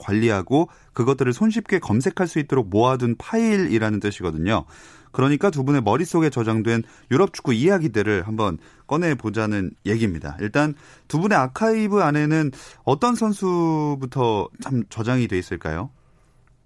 관리하고 그것들을 손쉽게 검색할 수 있도록 모아둔 파일이라는 뜻이거든요. 그러니까 두 분의 머릿속에 저장된 유럽 축구 이야기들을 한번 꺼내보자는 얘기입니다. 일단 두 분의 아카이브 안에는 어떤 선수부터 참 저장이 돼 있을까요?